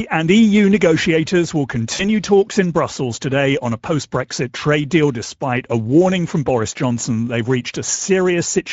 and EU negotiators will continue talks in Brussels today on a post Brexit trade deal, despite a warning from Boris Johnson they've reached a serious